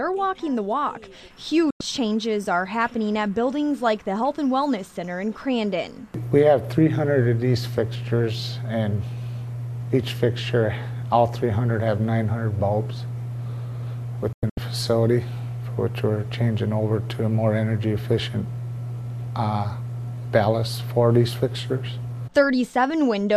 walking the walk. Huge changes are happening at buildings like the Health and Wellness Center in Crandon. We have 300 of these fixtures, and each fixture, all 300 have 900 bulbs within the facility which we're changing over to a more energy efficient uh, ballast for these fixtures. 37 windows